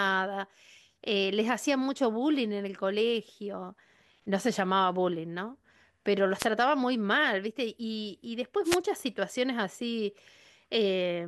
nada. Eh, les hacían mucho bullying en el colegio. No se llamaba bullying, ¿no? Pero los trataba muy mal, ¿viste? Y, y después muchas situaciones así, eh,